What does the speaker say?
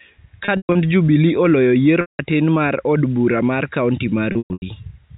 Ka duond Jubilee oloyo yiero matin mar od bura mar kaonti ma Rurii